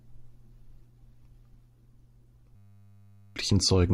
möglichen Zeugen